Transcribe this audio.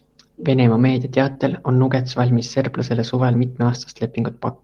Venemaa meedia teatel on Nuggets valmis serblasele suvel mitmeaastast lepingut